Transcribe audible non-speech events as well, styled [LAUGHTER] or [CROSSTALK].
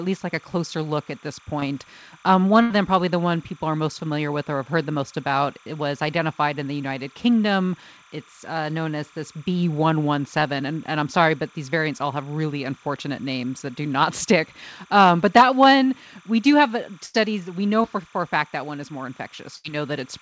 least like a closer look at this point. Um, one of them, probably the one people are most familiar with or have heard the most about, it was identified in the United Kingdom. It's uh, known as this B117, and and I'm sorry, but these variants all have really unfortunate names that do not [LAUGHS] stick. Um, but that one, we do have uh, studies we know for for a fact that one is more infectious. We know that it